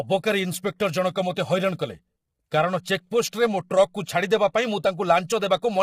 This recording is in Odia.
ଅବକାରୀ ଇନ୍ସପେକ୍ଟର ଜଣକ ମୋତେ ହଇରାଣ କଲେ, କାରଣ ଚେକପୋଷ୍ଟରେ ମୋ ଟ୍ରକକୁ ଛାଡ଼ିଦେବା ପାଇଁ ମୁଁ ତାଙ୍କୁ ଲାଞ୍ଚ ଦେବାକୁ